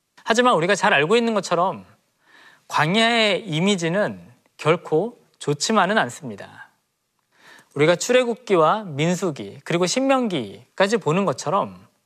하지만 우리가 잘 알고 있는 것처럼 광야의 이미지는 결코 좋지만은 않습니다. 우리가 출애굽기와 민수기 그리고 신명기까지 보는 것처럼